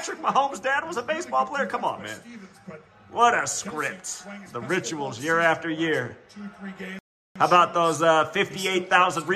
Patrick Mahomes' dad was a baseball player. Come on, man. What a script. The rituals year after year. How about those uh, 58,000